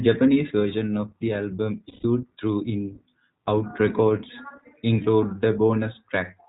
Japanese version of the album, issued through In-n-Out Records, includes a bonus track.